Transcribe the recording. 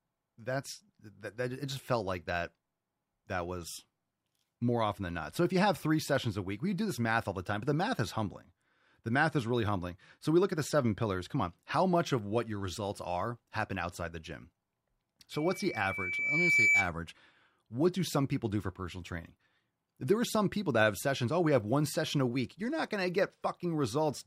that's that, that. It just felt like that. That was more often than not. So if you have three sessions a week, we do this math all the time, but the math is humbling. The math is really humbling. So we look at the seven pillars. Come on, how much of what your results are happen outside the gym? So what's the average? Let me say average. What do some people do for personal training? there are some people that have sessions. Oh, we have one session a week. You're not going to get fucking results